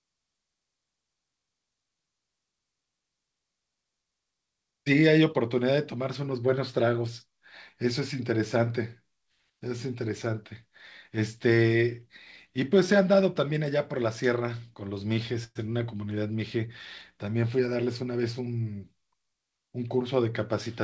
Sí, hay oportunidad de tomarse unos buenos tragos. Eso es interesante. Es interesante. Este, y pues se han dado también allá por la sierra con los mijes, en una comunidad mije. También fui a darles una vez un, un curso de capacitación